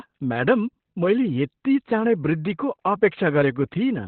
Madam! मैले यति चाँडै वृद्धिको अपेक्षा गरेको थिइनँ!